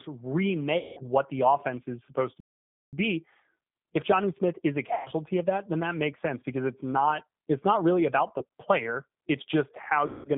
remake what the offense is supposed to be. If Jonnu Smith is a casualty of that, then that makes sense because it's not it's not really about the player. It's just how going